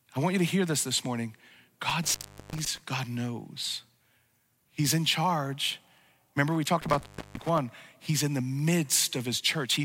I want you to hear this this morning. God God knows. He's in charge. Remember, we talked one. He's in the midst of his church, he's